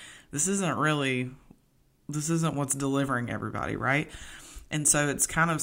this isn't really, this isn't what's delivering everybody, right? And so it's kind of